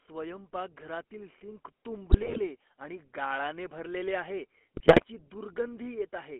स्वयंपाकघरातील सिंक तुंबलेले आणि गाळाने भरलेले आहे, ज्याची दुर्गंधी येत आहे.